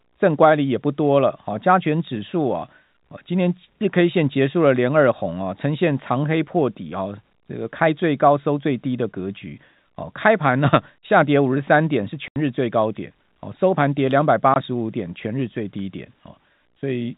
正乖离也不多了。好，加权指数啊，哦，今天日 K 线结束了连二红啊，呈现长黑破底啊，这个开最高收最低的格局。哦，开盘呢 下跌五十三点是全日最高点，哦，收盘跌两百八十五点全日最低点。哦，所以。